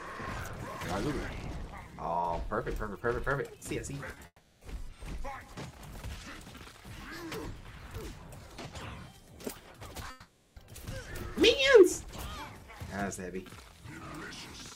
Oh, perfect, perfect, perfect, perfect. See, I see. Minions! That's heavy.